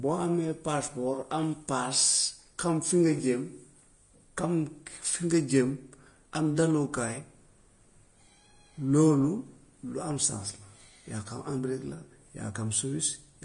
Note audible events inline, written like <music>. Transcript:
boo amee passport am paas, xam fi nga jëm, kam ki fi nga jëm, am dalukaay <noise> loolu lu am sens la. Yaa xam amerique la, yaa kam suisse,